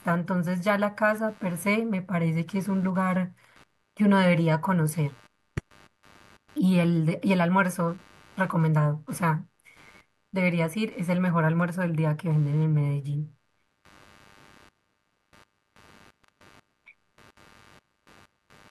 entonces ya la casa per se me parece que es un lugar que uno debería conocer. Y el, de- y el almuerzo recomendado, o sea, deberías ir, es el mejor almuerzo del día que venden en Medellín.